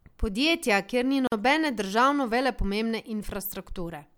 Podjetja, kjer ni nobene državno velepomembne infrastrukture.